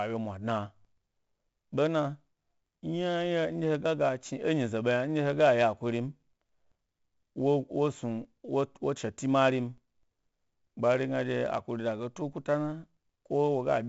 wyoma ɗna, ɓena, yna yna nɗye hega ga chni ẻ nyize ɓe yna nɗye hega yi akurin wo, wo snu, wo chete mari n, gbari gna ɗye akuri dage tukatana ko woga